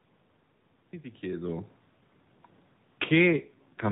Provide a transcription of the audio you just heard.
ti chiedo che